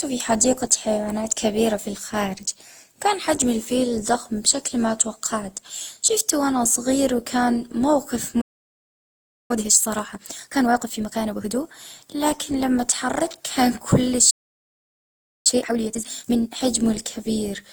في حديقة الحيوانات وجت كنت صغيرة اه مشهد مبهر كيف اه حجمه كبير ويتحرك اه